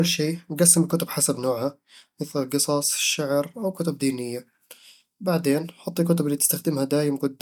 شي، قسم الكتب حسب نوعها، مثل القصص، الشعر، أو الكتب الدينية بعدين، حط الكتب اللي تستخدمها دايم